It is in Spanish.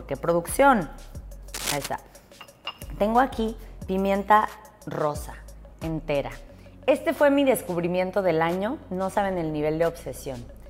porque producción. Ahí está. Tengo aquí pimienta rosa entera. Este fue mi descubrimiento del año, no saben el nivel de obsesión.